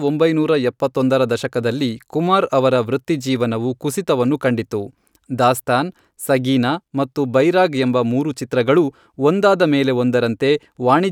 ಒಂಬೈನೂರ ಎಪ್ಪತ್ತೊಂದರ ದಶಕದಲ್ಲಿ ಕುಮಾರ್ ಅವರ ವೃತ್ತಿಜೀವನವು ಕುಸಿತವನ್ನು ಕಂಡಿತು, 'ದಾಸ್ತಾನ್', 'ಸಗೀನಾ' ಮತ್ತು 'ಬೈರಾಗ್' ಎಂಬ ಮೂರು ಚಿತ್ರಗಳೂ ಒಂದಾದ ಮೇಲೆ ಒಂದರಂತೆ